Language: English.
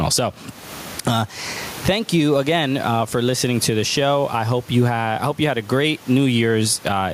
So. Uh, thank you again uh, for listening to the show. I hope you had I hope you had a great New Year's